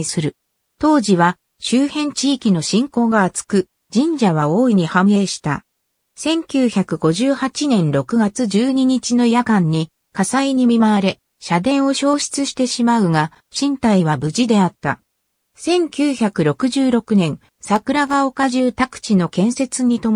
する。当時は、周辺地域の信仰が厚く、神社は大いに繁栄した。1958年6月12日の夜間に火災に見舞われ、社殿を消失してしまうが、身体は無事であった。1966年、桜ヶ丘住宅地の建設に